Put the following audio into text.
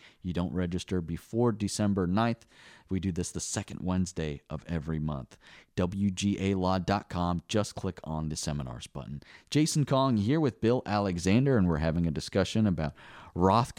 you don't register before December 9th. We do this the second Wednesday of every month. WGALaw.com. Just click on the seminars button. Jason Kong here with Bill Alexander, and we're having a discussion about Roth